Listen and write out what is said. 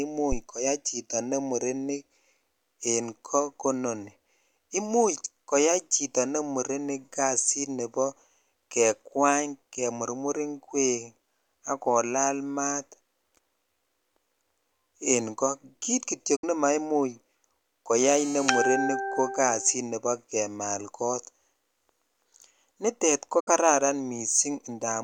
neimuch koyai chito ne murenik en ko kononi imuch koyai chito ne murenik kasit nebo kekwany kemurmur ingwek ak kolal mat en ko kt jityok nemaimuch koyaa ko jasit nebo kemal kot nitet ko jacaranda missing indamun